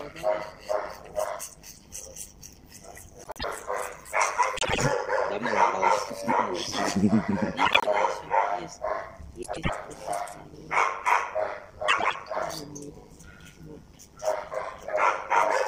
давай. Давно на молочков не было. На, на, на, еще. Есть. Есть. Думаю.